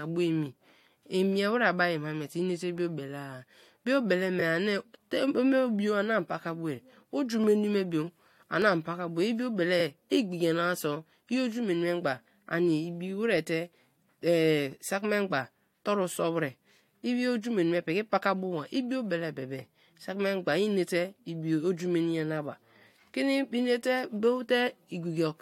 inabu emi i mie wai ma miete ine te biobelea-a. Biobele me ani iteme bio ani paka boa, oju meni me bio anii pakaboa; í biobeleai i igbiki nyana-a so i oju meni men'gba ani i bi warai te saki men'gba toru so warai, oju meni me piki pakabo ba; i biobeleai be be saki men'gba inete ibi oju meni n'yanaba. Keni inete bote igbiki oki